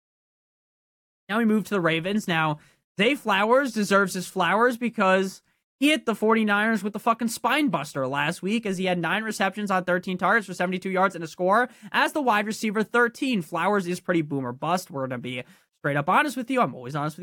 Now we move to the Ravens. Now, Zay Flowers deserves his flowers because he hit the 49ers with the fucking spine buster last week as he had nine receptions on 13 targets for 72 yards and a score. As the wide receiver 13, Flowers is pretty boomer bust. We're going to be straight up honest with you. I'm always honest with